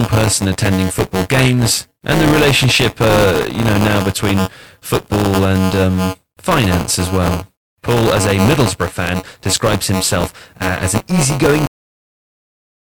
person attending football games, and the relationship uh, you know now between football and um, finance as well. Paul, as a Middlesbrough fan, describes himself uh, as an easygoing to